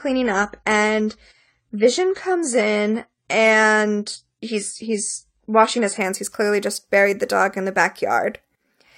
cleaning up and Vision comes in and he's he's washing his hands. He's clearly just buried the dog in the backyard